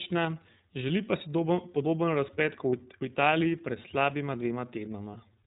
želi pa si podoben razplet kot v Italiji pred slabima dvema tednoma.